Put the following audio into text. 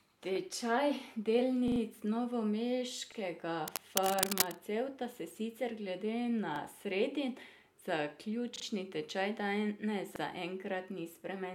Tečaj delnic novomeškega farmacevta se sicer glede na sredin zaključni tečaj danes zaenkrat ni spremenil.